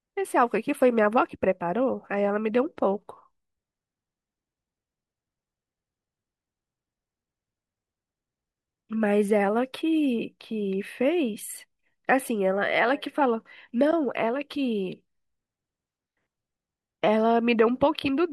Esse álcool aqui foi minha avó que preparou, aí ela me deu um pouco. Mas ela que, que fez, assim, ela, ela que falou, não, ela que, ela me deu um pouquinho do